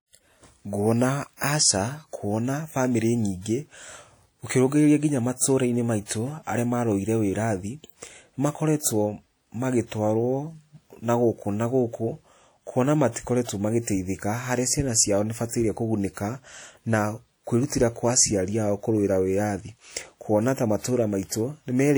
Nguona aca, kuona bamĩrĩ nyingĩ ũkĩrũngĩrĩrĩa nginya matũra-inĩ maitũ arĩa marũĩrĩire wĩyathi, makoretwo magĩtwarwo nagũkũ nagũkũ, kuona matikoretwo magĩteithĩka harĩ ciana ciao ibataire kũgunĩka na kwĩrutĩra kwa aciari ao kũrũĩra wĩyathi. Kuona ta matũra maitũ nĩmerĩirwo